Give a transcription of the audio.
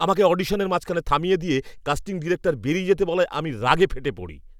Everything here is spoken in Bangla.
আমাকে অডিশনের মাঝখানে থামিয়ে দিয়ে কাস্টিং ডিরেক্টর বেরিয়ে যেতে বলায় আমি রাগে ফেটে পড়ি।